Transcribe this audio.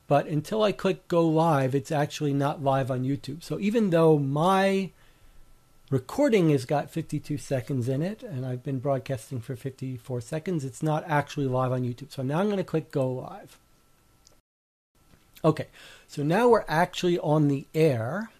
but until I click go live, it's actually not live on YouTube. So even though my recording has got 52 seconds in it and I've been broadcasting for 54 seconds, it's not actually live on YouTube. So now I'm going to click go live. Okay, so now we're actually on the air,